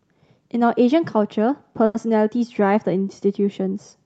in our Asian culture personalities drive the institutions